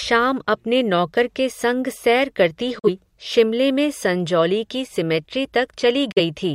शाम अपने नौकर के संग सैर करती हुई, शिमले में संजौली की सिमेट्री तक चली गई थी